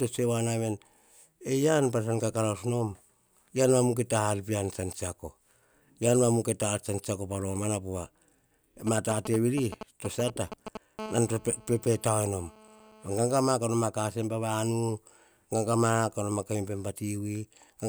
to tsoe voa na vi, ean pa tsan kakaraus nom, ean va mukai, ta ar pean tsan tsiako, ean va mukai ta ar tsan tsiako pa romana. Pova ma tate veni to sata, nan pepe tao enom. Gagama, ka noma ka asa em pa vanu, gagama, ka noma ka imbem pa ti vui,